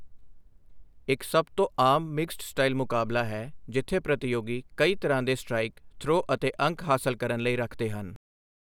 ਇੱਕ ਸਭ ਤੋਂ ਆਮ ਮਿਕਸਡ ਸਟਾਈਲ ਮੁਕਾਬਲਾ ਹੈ, ਜਿੱਥੇ ਪ੍ਰਤੀਯੋਗੀ ਕਈ ਤਰ੍ਹਾਂ ਦੇ ਸਟ੍ਰਾਈਕ, ਥ੍ਰੋਅ ਅਤੇ ਅੰਕ ਹਾਸਲ ਕਰਨ ਲਈ ਰੱਖਦੇ ਹਨ।